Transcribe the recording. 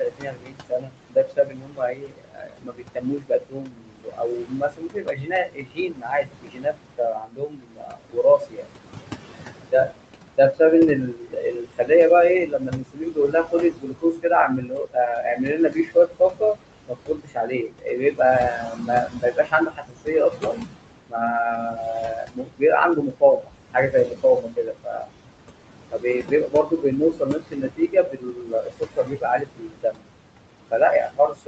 30 40 سنة ده بسبب إن هم إيه آه، ما بيهتموش بأكلهم أو مثلا ممكن يبقى جينا- جين عادي جينات عندهم آه، وراثي يعني. ده ده بسبب ان ال- الخليه بقى ايه لما الانسولين بيقول لها خدي الجلوكوز كده اعمل آه، اعمل لنا بيه شويه طاقه ما تردش عليه بيبقى ما, ما بيبقاش عنده حساسيه اصلا ما م- بيبقى عنده مقاومه حاجه زي مقاومه كده ف فبيبقى برضه بنوصل لنفس النتيجه بالسكر بيبقى عالي في الدم فلا يعني حوار السكر